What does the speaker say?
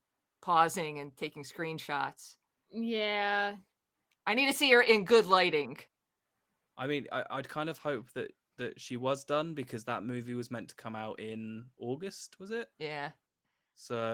pausing and taking screenshots. Yeah, I need to see her in good lighting. I mean, I, I'd kind of hope that that she was done because that movie was meant to come out in August, was it? Yeah. So